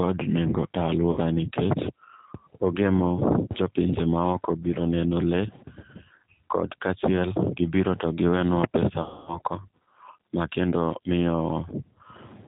nengo e alwora nikech ogemo jo pinje maoko biro neno lee, kod kaachiel gibiro to giwenwa pesa maoko, makendo